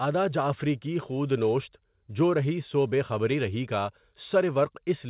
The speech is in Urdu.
ادا جعفری کی خؤدنوشت جو رہی سو بے خبری رہی کا سرورق اس